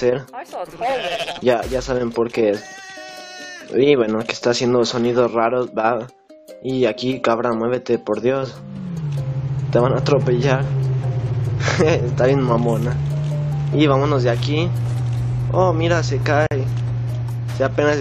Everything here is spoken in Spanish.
hacer, ah, ya, ya saben por qué Y bueno, que está haciendo sonidos raros, va. Y aquí, cabra, muévete, por Dios. Te van a atropellar. está bien mamona. Y vámonos de aquí. Oh, mira, se cae. Ya apenas